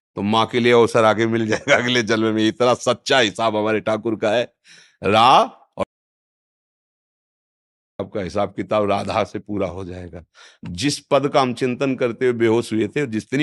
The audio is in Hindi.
तो माँ के लिए अवसर आगे मिल जाएगा अगले जन्म में इतना सच्चा हिसाब हमारे ठाकुर का है रा और आपका हिसाब किताब राधा से पूरा हो जाएगा जिस पद का हम चिंतन करते हुए बेहोश हुए थे जितनी